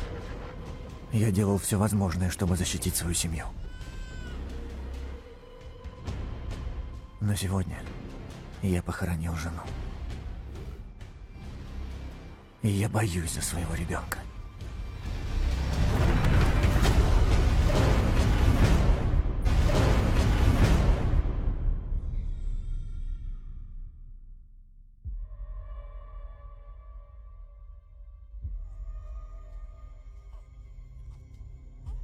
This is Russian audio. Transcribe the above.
Я делал все возможное, чтобы защитить свою семью. Но сегодня я похоронил жену. И я боюсь за своего ребенка.